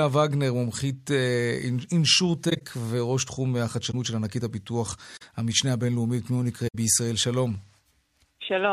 וגנר, מומחית אה, אינשורטק uh, וראש תחום החדשנות של ענקית הפיתוח, המשנה הבינלאומית מיוניקרי בישראל. שלום. שלום,